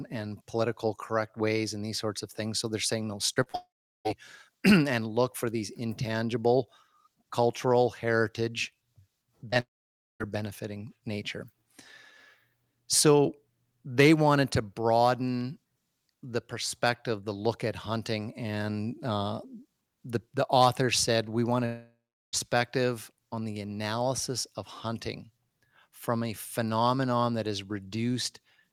and political correct ways and these sorts of things. So they're saying, no, strip all away and look for these intangible cultural heritage benefits are benefiting nature. So they wanted to broaden the perspective, the look at hunting, and uh, the the author said we want to perspective on the analysis of hunting from a phenomenon that is reduced